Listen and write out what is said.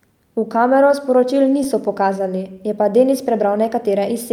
V kamero sporočil niso pokazali, je pa Denis prebral nekatere